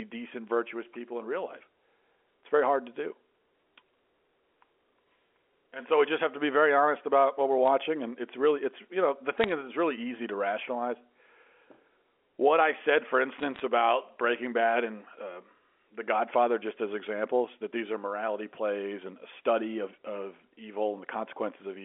decent, virtuous people in real life? It's very hard to do. And so we just have to be very honest about what we're watching. And it's really, it's, you know, the thing is, it's really easy to rationalize. What I said, for instance, about Breaking Bad and uh, The Godfather, just as examples, that these are morality plays and a study of, of evil and the consequences of